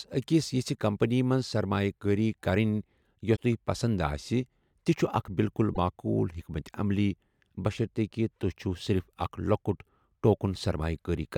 أکِس یِژھِ کمپنی منٛز سرمایہِ کٲری کرٕنۍ یوٚس تۄہہِ پسند آسہِ تہِ چھُ اکھ بالکل معقوٗل حکمتہِ عملی، بشرطیکہِ تُہۍ چھِو صرف اکھ لۄکُٹ، ٹوکن سرمایہِ کٲری